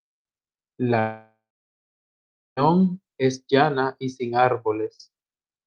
La riñón es llana y sin árboles.